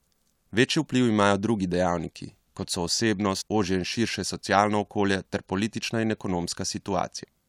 Večji vpliv imajo drugi dejavniki, kot so osebnost, ožje in širše socialno okolje ter politična in ekonomska situacija.